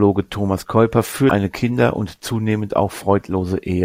Thomas Kuyper führt eine kinder- und zunehmend auch freudlose Ehe.